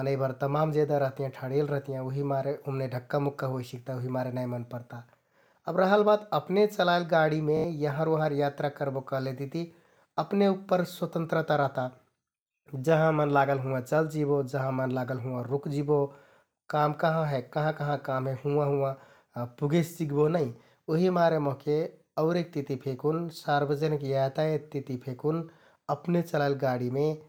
मनैंभर तमाम रहतियाँ, ठड्हेल रहतियाँ उहिमारे ओम्‍ने ढक्का मुक्का होइ सिकता उहिमारे नाइ मन परता । अब रहल बात अपने चलाइल गाडिमे यहँर उहँर यात्रा करबो कहलेतिति अपने उप्पर स्वतन्त्रता रहता । जहाँ मन लागल हुँवाँ चल जिबो, जहाँ मन लागल हुँवा रुक जिबो । काम कहाँ हे, कहाँ कहाँ काम हे हुँवाँ हुँवाँ पुगे सिकबो नै । उहिमारे मोहके औरेक तिति फेकुन, सार्बजनिक यातायाततिति फेकुन अपने चलाइल गाडिमे